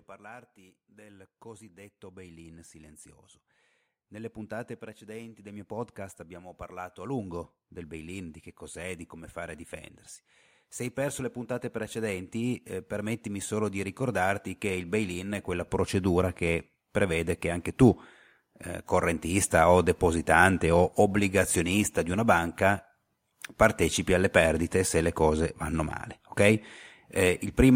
parlarti del cosiddetto bail-in silenzioso. Nelle puntate precedenti del mio podcast abbiamo parlato a lungo del bail-in, di che cos'è, di come fare a difendersi. Se hai perso le puntate precedenti, eh, permettimi solo di ricordarti che il bail-in è quella procedura che prevede che anche tu, eh, correntista o depositante o obbligazionista di una banca, partecipi alle perdite se le cose vanno male, ok? Eh, il